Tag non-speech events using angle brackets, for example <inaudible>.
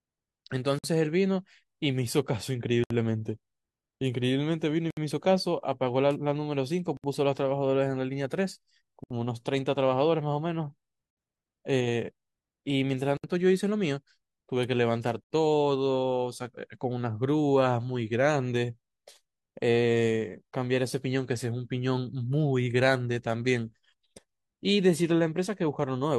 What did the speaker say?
Entonces él vino y me hizo caso <laughs> increíblemente. Increíblemente vino y me hizo caso, apagó la, la número 5, puso a los trabajadores en la línea 3, como unos 30 trabajadores más o menos. eh, y mientras tanto yo hice lo mío, tuve que levantar todo, sac- con unas grúas muy grandes eh, cambiar ese piñón, que ese es un piñón muy grande también, y decirle a la empresa que buscar uno nuevo,